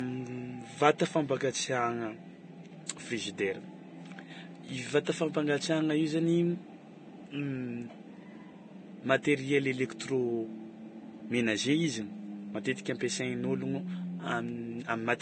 Vata fampangatsiahna figidera, vata fampangatsiahana io zany, materiel elektro menager izy matetiky ampiasain'ologno, amin'ny amy